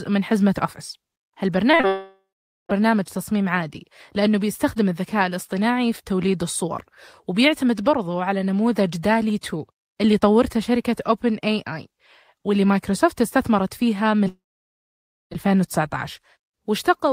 من حزمة أوفيس هالبرنامج برنامج تصميم عادي لأنه بيستخدم الذكاء الاصطناعي في توليد الصور وبيعتمد برضو على نموذج دالي 2 اللي طورته شركة أوبن اي اي واللي مايكروسوفت استثمرت فيها مليار 2019 واشتقوا